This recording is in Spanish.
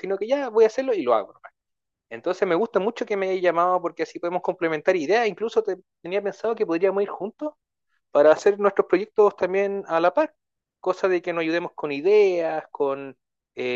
sino que ya voy a hacerlo y lo hago. Entonces me gusta mucho que me hayas llamado porque así podemos complementar ideas. Incluso te- tenía pensado que podríamos ir juntos para hacer nuestros proyectos también a la par. Cosa de que nos ayudemos con ideas, con